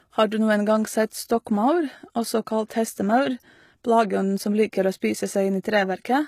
Har du noen gang sett stokkmaur , også kalt hestemaur, plageånden som liker å spise seg inn i treverket?